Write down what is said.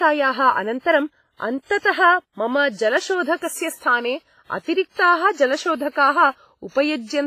अनन्तरम् अन्ततः मम जलशोधकस्य स्थाने अतिरिक्ताः जलशोधकाः उपयुज्यन्ते